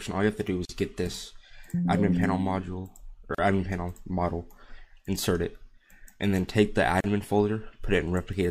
all you have to do is get this admin mm-hmm. panel module or admin panel model, insert it, and then take the admin folder, put it in replicated